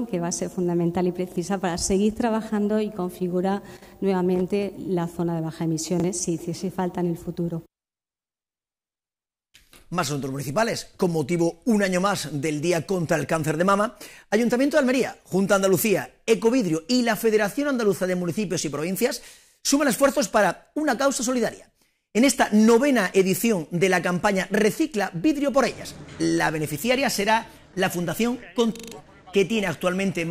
que va a ser fundamental y precisa para seguir trabajando y configurar nuevamente la zona de baja emisiones si hace falta en el futuro más asuntos municipales. Con motivo un año más del Día contra el Cáncer de Mama, Ayuntamiento de Almería, Junta Andalucía, Ecovidrio y la Federación Andaluza de Municipios y Provincias suman esfuerzos para una causa solidaria. En esta novena edición de la campaña Recicla Vidrio por Ellas, la beneficiaria será la Fundación Contigo, que tiene actualmente en